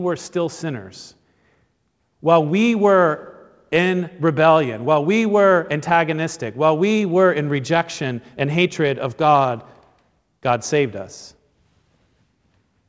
were still sinners, while we were in rebellion, while we were antagonistic, while we were in rejection and hatred of God, God saved us.